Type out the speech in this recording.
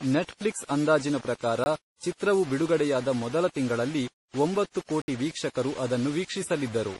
Netflix ಅಂದಾಜಿನ ಪ್ರಕಾರ, ಚಿತ್ರವು ಬಿಡುಗಡೆಯಾದ ಮೊದಲ ತಿಂಗಳಲ್ಲಿ ಒಂಬತ್ತು ಕೋಟಿ ವೀಕ್ಷಕರು ಅದನ್ನು ವೀಕ್ಷಿಸಲಿದ್ದರು.